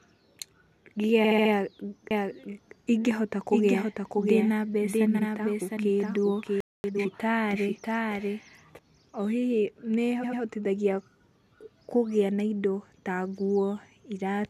ingĩhota kũgĩa ndĩna mbeca nĩta gũkĩndwo, thibitarĩ, ohihi nĩĩhotithagia kũgĩa na indo ta nguo, iratũ,